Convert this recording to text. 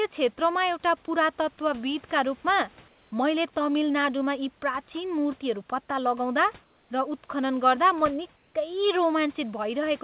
कार्यक्षेत्रमा एउटा पुरातत्त्वविद्का रूपमा, मैले तमिल नाडुमा यी प्राचीन मुर्तिहरू पत्ता लगाउँदा र उत्खनन् गर्दा म निकै रोमाञ्चित भइरहेको